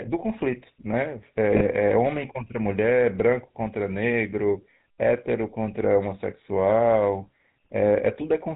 é, do conflito, né? É, é homem contra mulher, branco contra negro, hétero contra homossexual, é, é tudo é